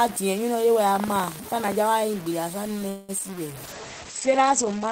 aŋ dìɛ̀ŋ nyùnɔɔ̀ŋ yè wɛɛ̀ aŋ mààŋ, kànà jawaà yàa nyiŋ gbìlà sùà nɛɛnɛŋ sìwè. Felaa sèè